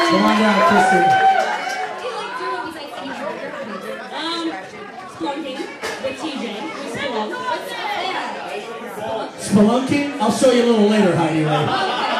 on down, Kristen. What do you like besides Um, Spelunking? with TJ. Spelunking. Spelunking. I'll show you a little later, Heidi.